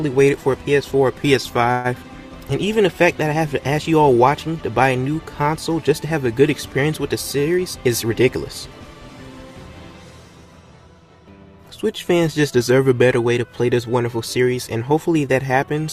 waited for a PS4 or PS5 and even the fact that I have to ask you all watching to buy a new console just to have a good experience with the series is ridiculous. Switch fans just deserve a better way to play this wonderful series, and hopefully that happens.